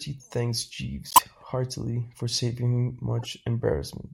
thanks Jeeves heartily for saving him much embarrassment.